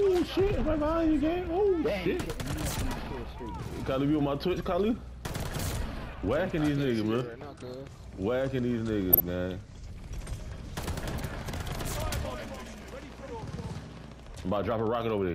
shit, right behind you, gang. Oh, shit. Kylie, you on my Twitch, Kylie? Whacking these niggas, bro. Whacking these niggas, man. I'm about to drop a rocket over there.